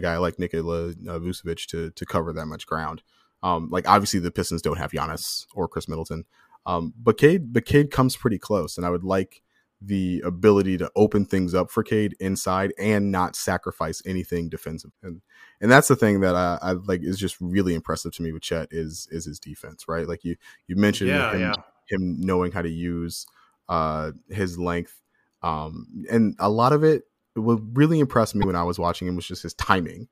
guy like Nikola Vucevic to to cover that much ground. Um, like obviously the Pistons don't have Giannis or Khris Middleton, um, but Cade but Cade comes pretty close, and I would like the ability to open things up for Cade inside and not sacrifice anything defensively. And and that's the thing that I, I like is just really impressive to me with Chet is is his defense, right? Like you you mentioned yeah, him, yeah. him knowing how to use uh, his length. Um, and a lot of it what really impressed me when I was watching him was just his timing,